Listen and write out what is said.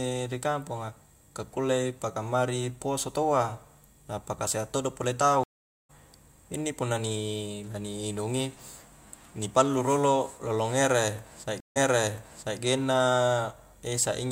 inni ri kamponga ka kulle paka ammari poso taua appaka seha' todo pole tau inni punna ni lani inung i ni pallu rolo lollong ere sakgenna esak injo